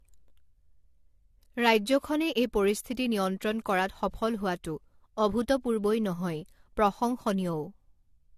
ৰাজ্যখনে এই পৰিস্থিতি নিয়ন্ত্ৰণ কৰাত সফল হোৱাটো অভূতপূৰ্বই নহয় প্ৰশংসনীয়ও।